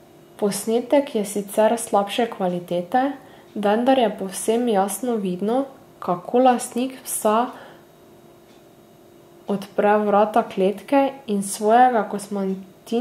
Posnetek je sicer slabše kvalitete, vendar je povsem jasno vidno, kako lastnik psa odpre vrata kletke in svojega kosmatinca